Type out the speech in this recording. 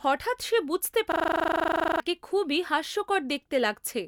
হঠাৎ সে বুঝতে তাকে খুবই হাস্যকর দেখতে লাগছে।